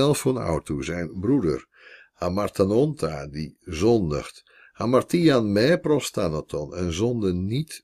van Auto, zijn broeder, Amartanonta, die zondigt. Hamartian me prostanaton, en zonde niet